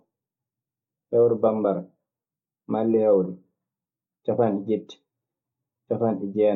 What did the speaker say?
hewre bambara, malli hewre, capanɗe jetti, capanɗe jeenay,